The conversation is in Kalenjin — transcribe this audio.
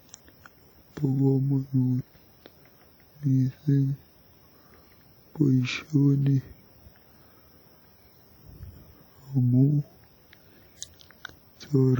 Bo komonut mising boisioni amu